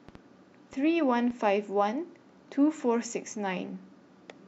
three one five one two four six nine